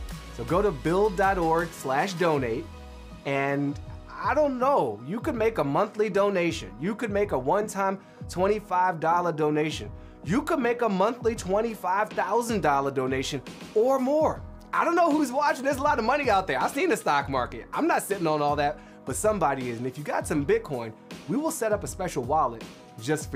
So go to build.org slash donate and I don't know, you could make a monthly donation. You could make a one-time $25 donation. You could make a monthly $25,000 donation or more. I don't know who's watching. There's a lot of money out there. I've seen the stock market. I'm not sitting on all that, but somebody is. And if you got some Bitcoin, we will set up a special wallet just for